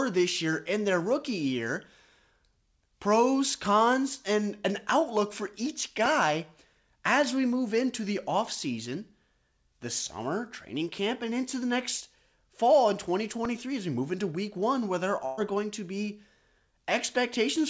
this year in their rookie year, pros, cons, and an outlook for each guy as we move into the offseason this summer, training camp, and into the next fall in 2023 as we move into week one, where there are going to be expectations